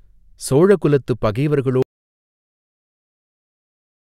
சோழ குலத்துப் பகைவர்களோடு